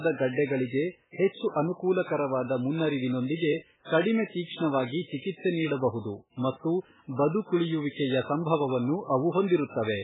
ಗಡ್ಡೆಗಳಿಗೆ, ಹೆಚ್ಚು ಅನುಕೂಲಕರವಾದ ಮುನ್ನರಿವಿನೊಂದಿಗೆ, ಕಡಿಮೆ ತಿಕ್ಷ್ಣವಾಗಿ ಚಿಕಿತ್ಸೆ ನೀಡಬಹುದು ಮತ್ತು ಬದುಕುಳಿಯುವಿಕೆಯ ಹೆಚ್ಚಿನ ಸಂಭವವನ್ನು ಅವು ಹೊಂದಿರುತ್ತವೆ.